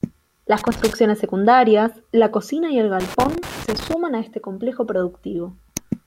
Las construcciones secundarias, la cocina y el galpón, se suman a este complejo productivo.